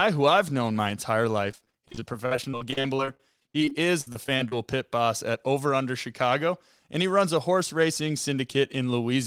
who I've known my entire life. He's a professional gambler. He is the FanDuel pit boss at Over Under Chicago, and he runs a horse racing syndicate in